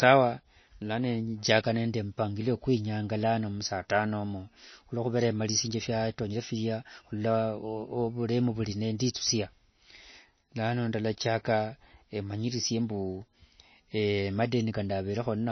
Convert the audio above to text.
sawa lano enjakana nde mpangilio kwa inyanga lano musa tano omo hulwohuvera emaririsingia fya tonyere firya hula ovuremu vuri nenditsisia. Lano ndalachaka emanyirisie mbu madeni kandavereho